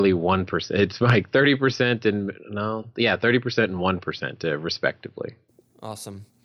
1%. It's like 30% and no, yeah, 30% and 1% uh, respectively. Awesome.